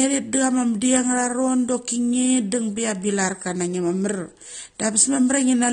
thet de chama medik angatha ron doki nge deng be chia bilar ka na nge mamar. Da ngebes mamar chia ngi na